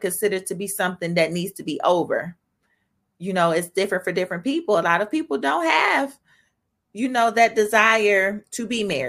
consider to be something that needs to be over. You know, it's different for different people. A lot of people don't have, you know, that desire to be married.